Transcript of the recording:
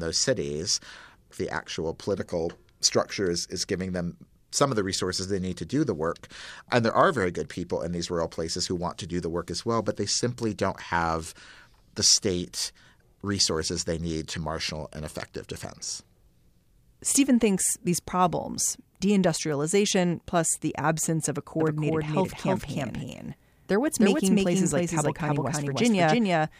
those cities, the actual political structure is, is giving them some of the resources they need to do the work. And there are very good people in these rural places who want to do the work as well, but they simply don't have the state resources they need to marshal an effective defense. Stephen thinks these problems, deindustrialization plus the absence of a coordinated health campaign, they're what's making places like Cabell County, West Virginia,